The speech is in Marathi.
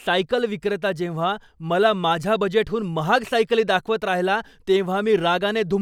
सायकल विक्रेता जेव्हा मला माझ्या बजेटहून महाग सायकली दाखवत राहिला तेव्हा मी रागाने